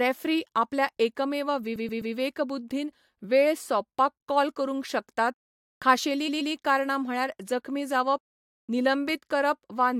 referee आपल्या एकमेव विवेकबुद्दीन वेळ सोंपपाक कॉल करूंक शकतात, खाशेलीं कारणां म्हळ्यार जखमी जावप, निलंबीत करप वा